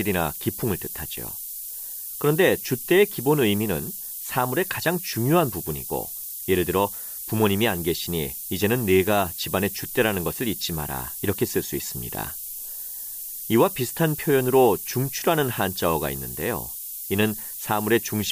기질이나 기풍을 뜻하죠. 그런데 줏대의 기본 의미는 사물의 가장 중요한 부분이고 예를 들어 부모님이 안 계시니 이제는 내가 집안의 줏대라는 것을 잊지 마라 이렇게 쓸 수 있습니다. 이와 비슷한 표현으로 중추라는 한자어가 있는데요. 이는 사물의 중심이